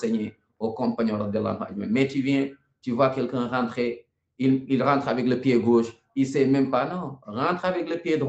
enseigné aux compagnons de Mais tu viens, tu vois quelqu'un rentrer, il, il, rentre avec le pied gauche, il sait même pas, non, rentre avec le pied